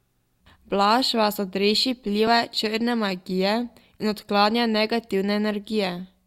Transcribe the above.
Blaž vas odreši vpliva črne magije in odklanja negativne energije.